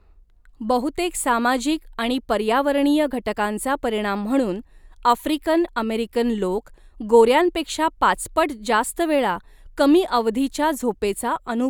बहुतेक सामाजिक आणि पर्यावरणीय घटकांचा परिणाम म्हणून, आफ्रिकन अमेरिकन लोक गोर्यांपेक्षा पाचपट जास्त वेळा कमी अवधीच्या झोपेचा